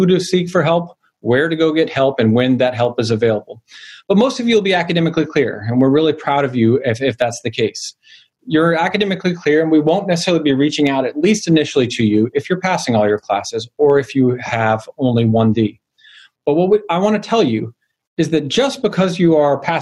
to seek for help, where to go get help, and when that help is available. But most of you will be academically clear, and we're really proud of you if, if that's the case. You're academically clear, and we won't necessarily be reaching out, at least initially, to you if you're passing all your classes or if you have only 1D. But what we, I want to tell you is that just because you are passing